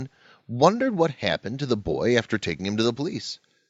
wondered what happened to the boy after taking him to the police,